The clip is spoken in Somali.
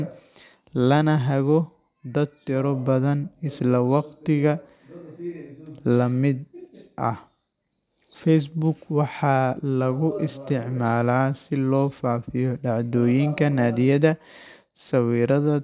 lana hago dad tiro badan isla waqtiga la mid ah. Facebook waxaa lagu isticmaalaa si loo faafiyo dhacdooyinka naadiyada, sawirrada